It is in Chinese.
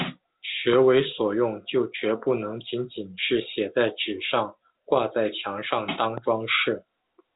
学为所用就决不能仅仅是写在纸上、挂在墙上当‘装饰’